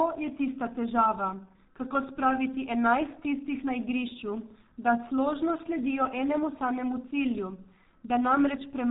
je tista težava, kako spraviti enajst tistih na igrišču, da složno sledijo enemu samemu cilju, da namreč